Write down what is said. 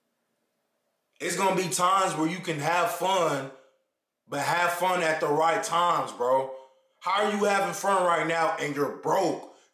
It's gonna be times where you can have fun, but have fun at the right times, bro. How are you having fun right now and you're broke?